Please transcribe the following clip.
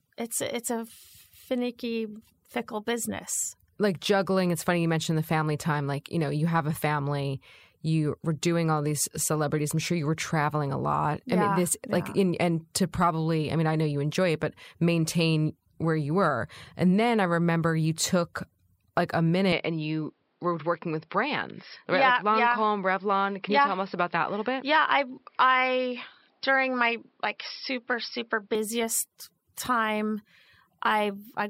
it's it's a finicky, fickle business. Like juggling, it's funny you mentioned the family time. Like, you know, you have a family, you were doing all these celebrities. I'm sure you were traveling a lot. I yeah, mean, this like yeah. in, and to probably, I mean, I know you enjoy it, but maintain where you were. And then I remember you took like a minute and you were working with brands, right? Yeah, like Lancome, yeah. Revlon. Can you yeah. tell us about that a little bit? Yeah, I I during my like super super busiest time, I I